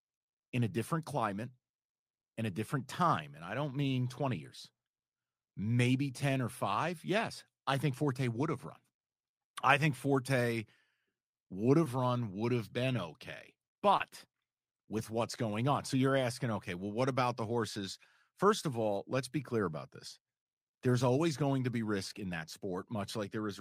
In a different climate, in a different time, and I don't mean 20 years, maybe 10 or 5? Yes. I think Forte would have run. I think Forte would have run, would have been okay. But with what's going on. So you're asking, okay, well, what about the horses? First of all, let's be clear about this. There's always going to be risk in that sport, much like there is